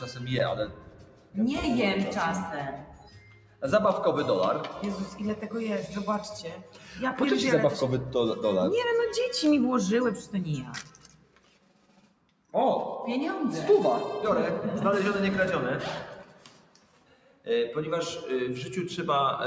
je, ale... Nie jem czasem. Zabawkowy dolar. Jezus, ile tego jest, zobaczcie. Ja Po co pierdzielę, to zabawkowy to dolar? Nie wiem, no dzieci mi włożyły, przecież to nie ja. O! Pieniądze. Stuwa. Biorę. Znalezione, nie kradzione. E, ponieważ e, w życiu trzeba